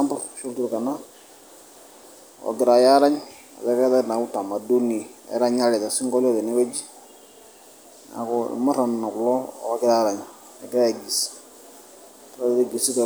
samburr ashu ilturkana oogiray aarany ee kajo keetay naa utamaduni eranyare osinkolio tenewueji neeku ilmurran kulo ogira aarany egira aigis adol ajo igisito